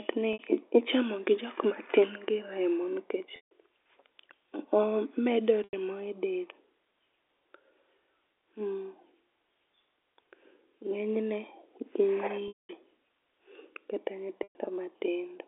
Yathni ichamo gi jokma tin gi remo nikech omedo remo e del, mmh.Ngenyne kata nyithindo matindo